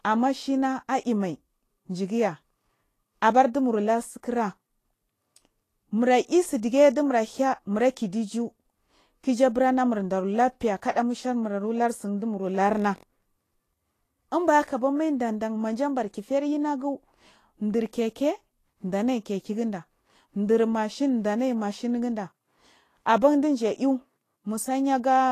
amma a a shina aimaiy jigiya abar dumuralur tsikura mur usu dige dimura haing nuira kidi iju, kujabura munur darlate kada musharmu hartsi dimura hama inbahakaba dandam majabar yina gudur kekiy danaiy kek ghinda dur machine dana machine gunda aben dija awu mutsayi aga